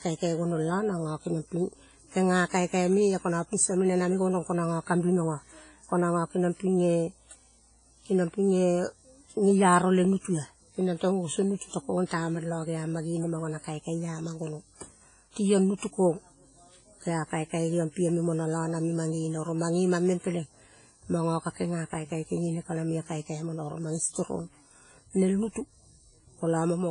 kaikai gonong lo nango kenong ping genga kaikai mea ko nango pinso me na name gouong ko nange kambinogo. Ko nango keniong ping eh. Keniong ping eh geiaro le nutu an. Keniong tong oh song nutu to kong, tamang lo gema gene mango na kaikai ah mang gonong. Tiong nutu kong gea kaikai geong pia me mono lo name mange oro mang meng peleng, mang o ka kenga kaikai kegene ka name a kaikai mono oro mange storong nel nutu, kolo mo